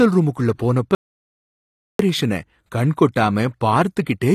ரூமுக்குள்ள போனப்ப டெக்கரேஷன கண்கொட்டாம பார்த்துகிட்டே